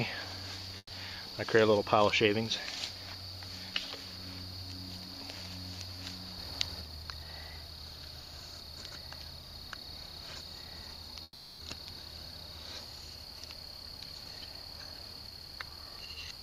I create a little pile of shavings.